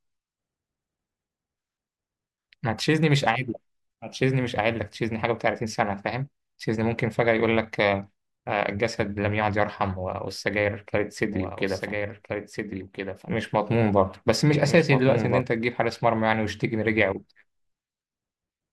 ما تشيزني مش قاعد لك ما تشيزني مش قاعد لك تشيزني حاجة و30 سنة فاهم تشيزني ممكن فجأة يقول لك آه، آه، الجسد لم يعد يرحم و- والسجاير كانت صدري وكده فمش مضمون برضه بس مش أساسي دلوقتي إن أنت تجيب حارس مرمى يعني وشتيجن رجع و-